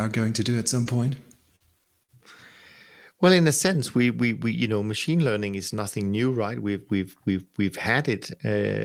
are going to do at some point. Well, in a sense, we, we, we you know machine learning is nothing new, right? We've we've we've we've had it. Uh,